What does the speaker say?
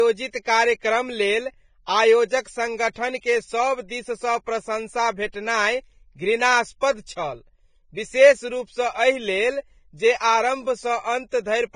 आयोजित कार्यक्रम लेल आयोजक सङ्गठनकेँ सभ दिससँ प्रशँसा भेटनाइ घृणास्पद छल, विशेष रूपसँ एहि लेल जे आरम्भसँ अन्त धरि